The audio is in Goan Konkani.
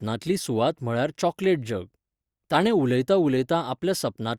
सपनांतली सुवात म्हळ्यार चॉकलेट जग. ताणें उलयतां उलयतां आपल्या सपनांतल्या